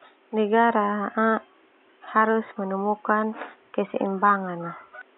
Negara harus menemukan keseimbangan.